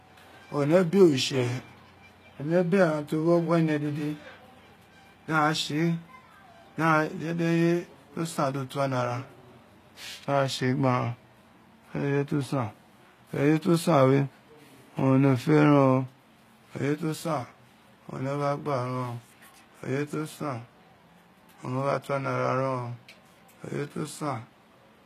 ene be oritse ene fe eye to san de ene be otitse ene be aghan fe wi ogha ene dede daghan tse di eye we tosan do twe ne ara awa tse gbanghan eye tosan eye to san we o won ene fe ren o eye to san wa gha eno eye tosan owun re wa fo ene ara ren o eye to sun